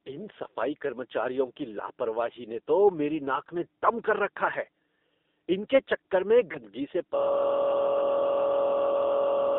इन सफाई कर्मचारियों की लापरवाही ने तो मेरी नाक में दम कर रखा है, इनके चक्कर में गंदगी से